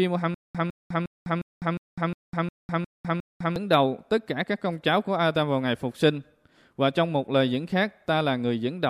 Muhammad dẫn đầu tất cả các con cháu của Adam vào ngày phục sinh. Và trong một lời dẫn khác, ta là người dẫn đầu